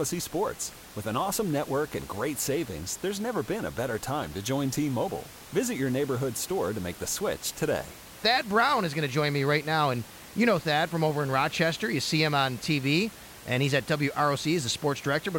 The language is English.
Audacy Sports. With an awesome network and great savings, there's never been a better time to join T Mobile. Visit your neighborhood store to make the switch today. Thad Brown is going to join me right now. And you know Thad from over in Rochester. You see him on TV, and he's at WROC as the sports director, but